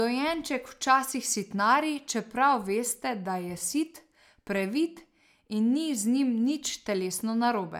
Dojenček včasih sitnari, čeprav veste, da je sit, previt in ni z njim nič telesno narobe.